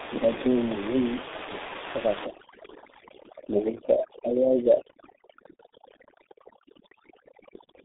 ayaa door muhiim ah ka qaata bixinta caagagga